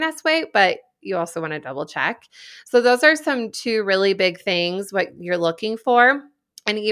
this way, but you also want to double check. So, those are some two really big things what you're looking for and you